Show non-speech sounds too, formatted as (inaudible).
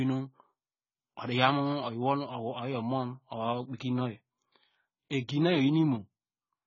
(hesitation) oyi omon or okpekinu oyi egi na yor oyi nu imor,